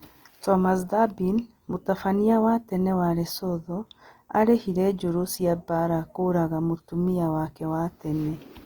Thomas Thabane: Mũtabania wa tene wa Lesotho 'aarĩhire njũru cia mbaara kũũraga mũtumia wake wa tene'